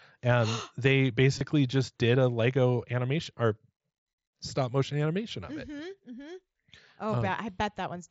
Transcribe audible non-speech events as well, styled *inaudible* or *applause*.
and *gasps* they basically just did a lego animation or stop motion animation of it mm-hmm, mm-hmm. oh um, i bet that one's